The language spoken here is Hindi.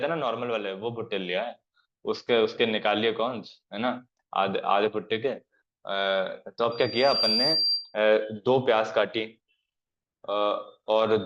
हैं ना नॉर्मल वाले वो भुट्टे लिया है उसके उसके निकाल लिए कॉर्न्स है ना आधे आधे भुट्टे के अ, तो अब क्या किया अपन ने अ, दो प्याज काटी अ, और